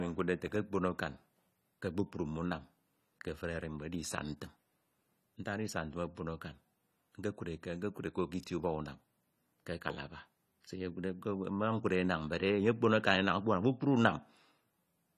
emi nkudde nte ke opon akan ke kpukpru mm’unam ke efuri arimbud edi isantim, ntak ndọhọde ke isantim okpon akan nkekude ko k’itie ubok ebam ke kalaba, mmakud enañ, edi enye okpkn akan enañ